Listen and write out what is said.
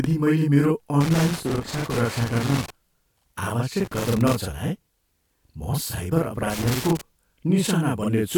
यदि मैले मेरो अनलाइन सुरक्षाको रक्षा गर्न आवश्यक कदम नचलाए म साइबर अपराधीहरूको निशाना बन्नेछु